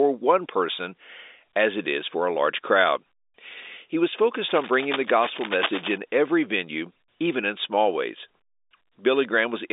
for one person as it is for a large crowd. He was focused on bringing the gospel message in every venue, even in small ways. Billy Graham was